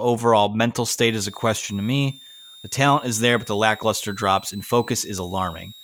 overall mental state is a question to me. The talent is there, but the lackluster drops and focus is alarming.